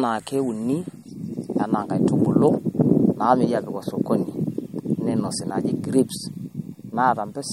enaa keuni enaa nkaitubulu naamiri aapik osokoni neinosi naaji crips. Naata